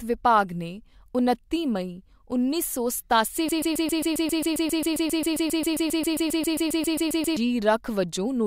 ਵਿਭਾਗ ਨੇ ਉਨੱਤੀ ਮਈ ਉੱਨੀ ਸੌ ਸਤਾਸੀ ਜੀਵ ਰੱਖ ਵਜੋਂ